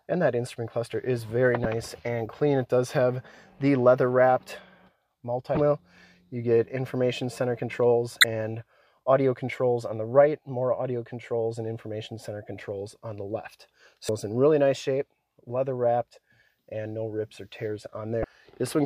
and that instrument cluster is very nice and clean. It does have the leather-wrapped multi-function wheel. You get information center controls and audio controls on the right, more audio controls and information center controls on the left. wheel's in really nice shape, leather wrapped, and no rips or tears on there. This one